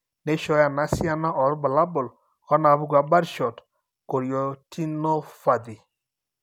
neishooyo enasiana oorbulabul onaapuku eBirdshot chorioretinopathy.